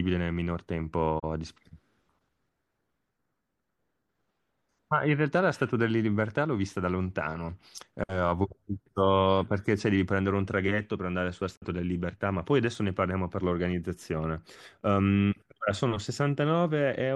nel minor tempo a disposizione. Ma in realtà la Statua della Libertà l'ho vista da lontano, Eh, avevo visto- perché c'è devi prendere un traghetto per andare sulla Statua della Libertà, ma poi adesso ne parliamo per l'organizzazione. Ehm, allora, sono 69